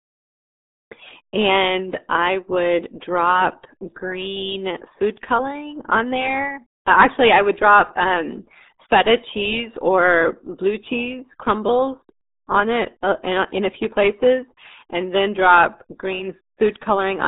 And I would drop green food coloring on there. Uh, actually, I would drop um, feta cheese or blue cheese crumbles on it uh, in a few places, and then drop green food coloring on